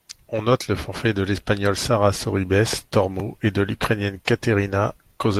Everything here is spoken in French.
On note le forfait de l'Espagnole Sara Sorribes Tormo et de l'Ukrainienne Kateryna